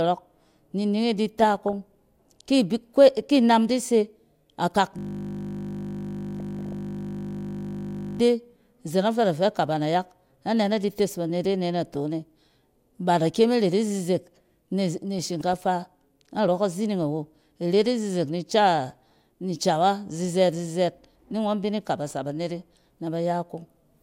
nkyↄrↄk ni ining di ta kong. Ki bi, kwai inam di se akak ide izen ↄng fɛ ada fɛ kaba nayɛk na nɛ na di tes banet e ne na fon e ba da kyɛm iret izizek ni shinkafa narↄ kazining awo. Iret izizek ni ka ca cawa zizɛɛt-zizɛɛt ni ngↄn bini kabasa banet e na ba ya kong.